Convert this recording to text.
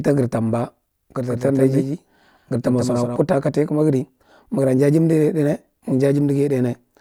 ailta garba mba, garta tardaji, garta mwa sara kuttu aka kamagir. Madara njai aji ndada ye dainya, maga njai aji amdaga ye ɗainya.